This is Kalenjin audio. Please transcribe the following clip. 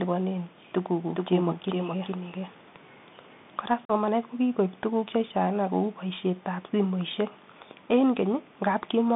chelibone tukuk kuk chemokinigee Koraa somanet ko kikoib tukuk chechang nia kou boishetab simoishek en keny ngap